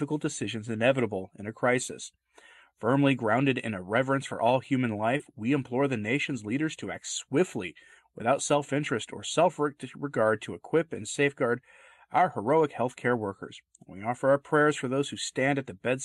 decisions inevitable in a crisis. Firmly grounded in a reverence for all human life, we implore the nation's leaders to act swiftly, without self interest or self regard, to equip and safeguard our heroic healthcare workers. We offer our prayers for those who stand at the bedside